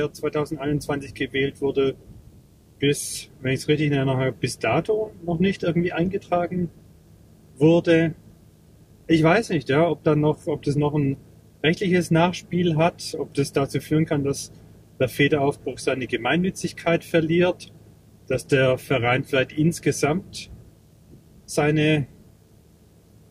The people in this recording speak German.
der 2021 gewählt wurde, bis, wenn ich es richtig erinnere, bis dato noch nicht irgendwie eingetragen wurde. Ich weiß nicht, ja, ob dann noch, ob das noch ein rechtliches Nachspiel hat, ob das dazu führen kann, dass der Federaufbruch seine Gemeinnützigkeit verliert, dass der Verein vielleicht insgesamt seine